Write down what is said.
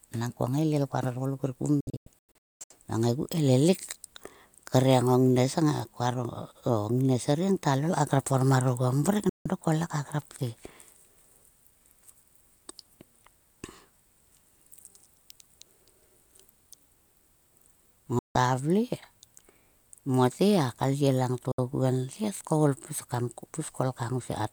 nang ko ngai elel koaro tgoluk rikum ye. Koa ngaigu kaelelik. Reng o ngnes, koaro ngnes ri ngata lol ka grap or mar oguo mrek bok kole ka grap te. Ngota vle mote, a kalyie langto oguonte tkoul pis kanku kam kol ka ngousie ka